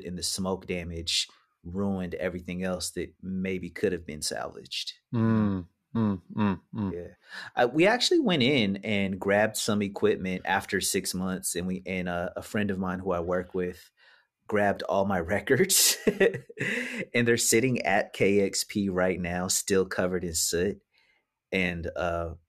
and the smoke damage ruined everything else that maybe could have been salvaged. Mm, mm, mm, mm. yeah, I, we actually went in and grabbed some equipment after six months, and we and a, uh, a friend of mine who I work with grabbed all my records, and they're sitting at KEXP right now, still covered in soot. And uh,